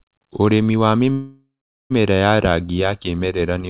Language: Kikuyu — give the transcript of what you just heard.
ũrĩmi wa mĩmera ya rangi ya kĩmerera